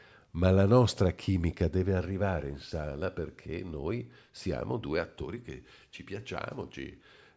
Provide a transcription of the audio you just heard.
ma la nostra chimica deve arrivare in sala perché noi siamo due attori che ci piacciamo, ci